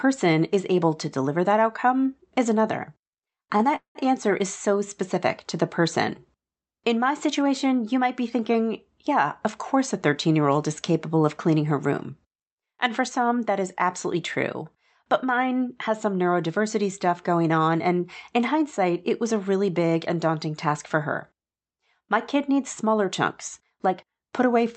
person is able to deliver that outcome is another. And that answer is so specific to the person. In my situation, you might be thinking, yeah, of course a 13 year old is capable of cleaning her room. And for some, that is absolutely true. But mine has some neurodiversity stuff going on, and in hindsight, it was a really big and daunting task for her. My kid needs smaller chunks, like put away